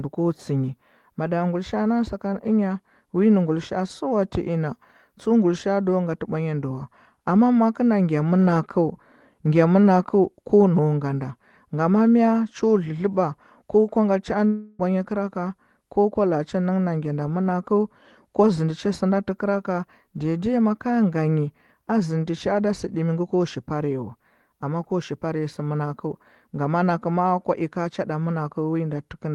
ndu ko tsiyi mada. a guilishaa nan sakan enga ko wi ne guilisha a swati na tsu guilisha a do gate bwa nya ndu wa amma makeu na gya monakeu gya mɚnakeu ko nau ga nda ngama mie cho lɚlɚɓa ko kwa gate cha ma ɓwanya kera ka ko kuwa laa cha nenghe na gya nda manal eu kua zendi cha senda tɚ tɚ keraka dai dai ma ka ganyi a zendte cha ada se dimi ko shi par ny wa amma ko shi par nyi sɚ manakeu gama nake ma ko ika cha ɗa wi da teke